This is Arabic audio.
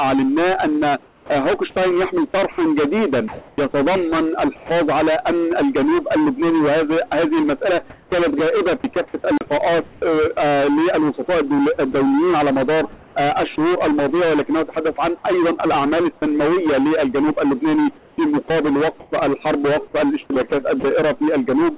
علمناه أن آه، هوكشتاين يحمل طرحا جديدا يتضمن الحفاظ على امن الجنوب اللبناني وهذا هذه المساله كانت غائبه في كثره اللقاءات آه، للوسطاء الدوليين على مدار آه، الشهور الماضيه ولكنه يتحدث عن ايضا الاعمال التنمويه للجنوب اللبناني في مقابل وقف الحرب وقف الاشتباكات الدائره في الجنوب